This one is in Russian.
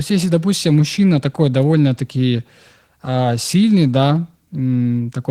есть, если, допустим, мужчина такой довольно-таки э, сильный, да, э, такой